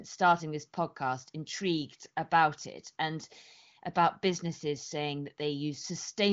starting this podcast, intrigued about it. And about businesses saying that they use sustainable